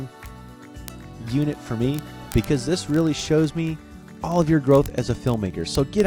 unit for me because this really shows me all of your growth as a filmmaker. So get